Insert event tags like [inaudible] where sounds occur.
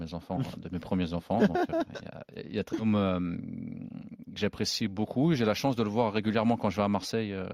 de mes enfants, [laughs] de mes premiers enfants. Euh, il homme euh, que j'apprécie beaucoup. J'ai la chance de le voir régulièrement quand je vais à Marseille